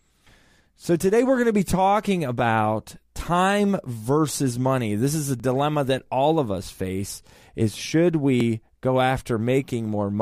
So today we're going to be talking about time versus money. This is a dilemma that all of us face is should we go after making more